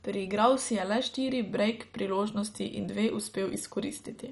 Priigral si je le štiri brejk priložnosti in dve uspel izkoristiti.